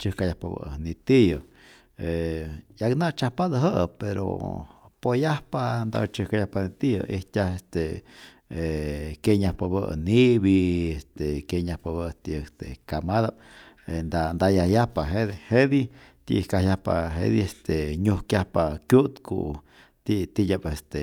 tzyäjkayajpapä' nitiyä, e 'yakna'tzyajpatä jä'ä peroo poyajpa ntatä tzyäjkayajpa nitiyä, ijtyaj este ee kyenyajpapä nipi, este kyenyajpapä' tiyä'k este kamata'p je nta nta yajyajpa jete, jetij tyiyäjkajyajpa jetij este nyujkyajpa kyu'tku ti titya'p este